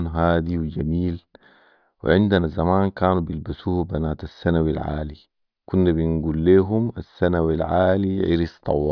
هادي وجميل و عندنا زمان كانوا بيلبسوه بنات السنوي العالي كنا بنقول ليهم السنوي العالي عرس طوالي